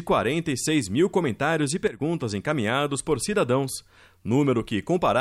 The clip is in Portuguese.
46 mil comentários e perguntas encaminhados por cidadãos, número que, comparado